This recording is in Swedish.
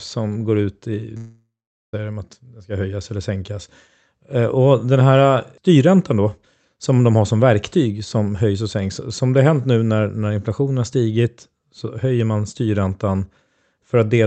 som går ut i säger de att den ska höjas eller sänkas. Eh, och den här styrräntan då, som de har som verktyg som höjs och sänks. Som det har hänt nu när, när inflationen har stigit så höjer man styrräntan för att det